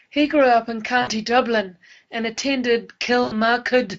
He grew up in County Dublin and attended Kilmacud